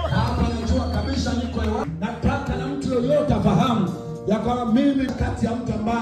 kabisa niko hewani, na kaka na mtu yoyote afahamu ya kwamba mimi kati ya mtu ambaye